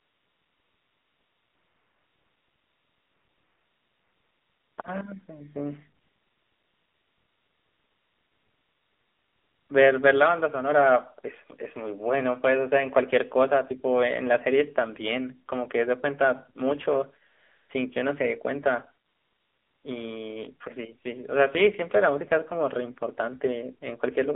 Ah, sí, sí. Ver, ver la banda sonora es, es muy bueno, pues, o sea, en cualquier cosa, tipo en las series también, como que eso cuenta mucho sin que uno se dé cuenta. Y pues sí, sí, sí. o sea, sí, siempre la música es como re importante. En cualquier